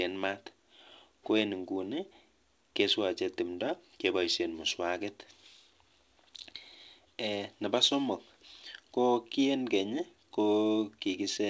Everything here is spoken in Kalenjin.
mat ak any Nguni keboishe